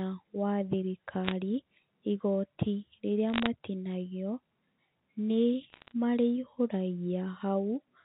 wa thirikari, igooti rĩrĩa matinagio, nĩ marĩihũragia hau,